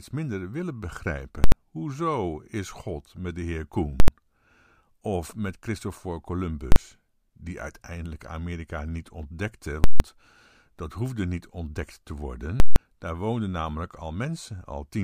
minder willen begrijpen. Hoezo is God met de heer Koen? Of met Christopher Columbus, die uiteindelijk Amerika niet ontdekte, want dat hoefde niet ontdekt te worden. Daar woonden namelijk al mensen, al